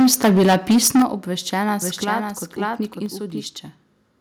sta bila pisno obveščena sklad kot upnik in sodišče.